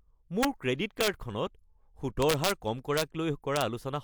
মোৰ ক্ৰেডিট কাৰ্ডখনত সুতৰ হাৰ কম কৰাক লৈ কৰা আলোচনা